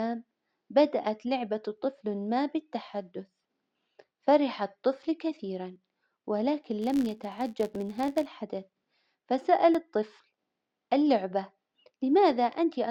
بدأت لعبة طفل ما بالتحدث، فرح الطفل كثيرا ولكن لم يتعجب من هذا الحدث، فسأل الطفل اللعبة لماذا أنتي